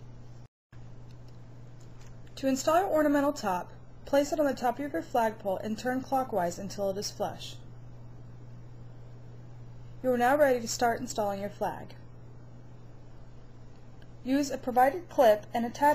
To install your ornamental top, place it on the top of your flagpole and turn clockwise until it is flush. You are now ready to start installing your flag. Use a provided clip and attach